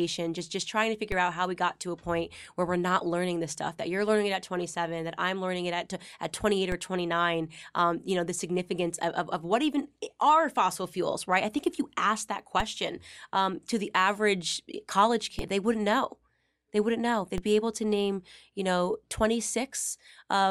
just just trying to figure out how we got to a point where we're not learning the stuff that you're learning it at 27 that i'm learning it at at 28 or 29 um, you know the significance of, of, of, what even are fossil fuels right i think if you ask that question um, to the average college kid they wouldn't know they wouldn't know. They'd be able to name, you know, 26 of